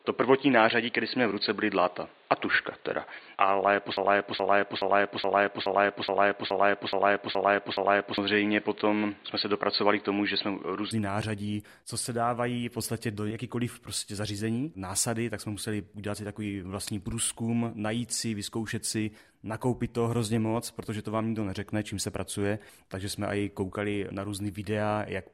to prvotní nářadí, které jsme v ruce byli dláta. A tuška teda. Ale postupem samozřejmě potom jsme se dopracovali k tomu, že jsme různý nářadí, co se dávají v podstatě do jakýkoliv prostě zařízení, násady, tak jsme museli udělat si takový vlastní průzkum, najít si, vyzkoušet si, nakoupit to hrozně moc, protože to vám nikdo neřekne, čím se pracuje. Takže jsme i koukali na různé videa, jak